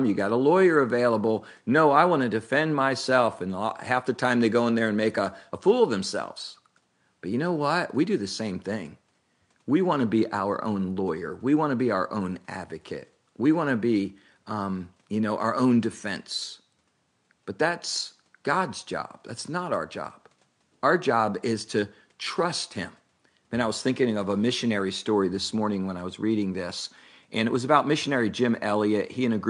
you got a lawyer available. No, I want to defend myself. And half the time they go in there and make a, a fool of themselves. But you know what? We do the same thing. We want to be our own lawyer, we want to be our own advocate, we want to be, um, you know, our own defense. But that's God's job. That's not our job. Our job is to trust Him. And I was thinking of a missionary story this morning when I was reading this, and it was about missionary Jim Elliot. He and a